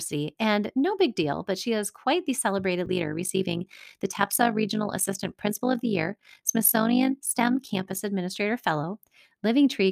University. And no big deal, but she is quite the celebrated leader, receiving the TEPSA Regional Assistant Principal of the Year, Smithsonian STEM Campus Administrator Fellow, Living Tree